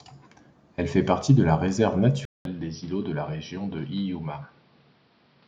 Elle fait partie de la réserve naturelle des îlots de la région de Hiiumaa.